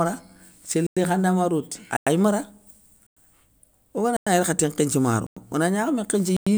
mara, séli i khanda maro riti, ay mara. Ogana yarkhaté nkénthié maro, ona gnakhamé nkhénthié